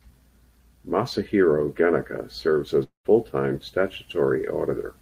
Masahiro Gennaka serves as Full-Time Statutory Auditor.